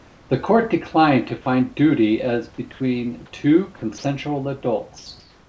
The court declined to find duty as between two consensual adults.